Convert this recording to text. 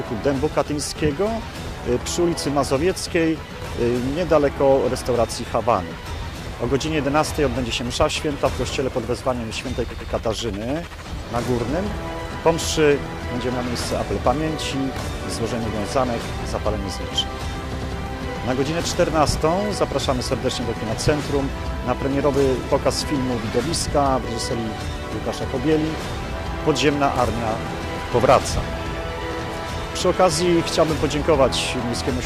Dębu Katyńskiego, przy ulicy Mazowieckiej, niedaleko restauracji Hawany. O godzinie 11 odbędzie się msza święta w kościele pod wezwaniem świętej Katarzyny na Górnym. Po mszy będzie miał miejsce apel pamięci, złożenie wiązanek, zapalenie zniczy. Na godzinę 14 zapraszamy serdecznie do Kina Centrum na premierowy pokaz filmu Widowiska w reżyserii Łukasza Kobieli. Podziemna armia powraca. Przy okazji chciałbym podziękować Miejskiemu